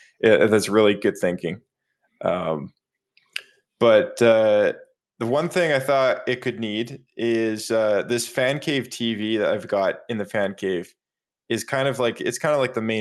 It, that's really good thinking. Um, but uh, the one thing I thought it could need is uh, this fan cave TV that I've got in the fan cave is kind of like it's kind of like the main